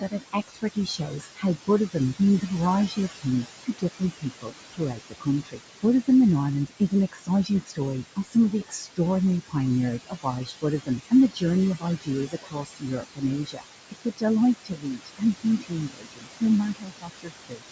that it expertly shows how Buddhism means a variety of things to different people throughout the country. Buddhism in Ireland is an exciting story of some of the extraordinary pioneers of Irish Buddhism and the journey of ideas across Europe and Asia. It's a delight to read and hugely engaging, no matter what your spiritual